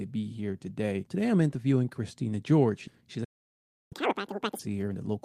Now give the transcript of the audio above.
to be here today. Today, I'm interviewing Christina George. She's She's a chiropractor who practices here in the local